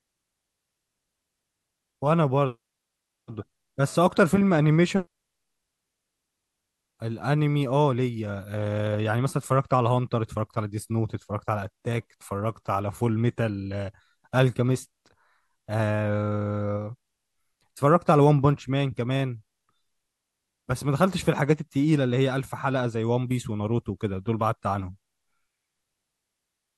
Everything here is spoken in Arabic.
وانا برضه بس اكتر فيلم انيميشن الانمي اه ليا آه يعني مثلا اتفرجت على هانتر اتفرجت على ديس نوت اتفرجت على اتاك اتفرجت على فول ميتال آه الكيميست آه اتفرجت على وان بانش مان كمان بس ما دخلتش في الحاجات التقيلة اللي هي ألف حلقة زي وان بيس وناروتو وكده دول بعدت عنهم